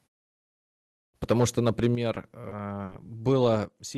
Потому что, например, э, было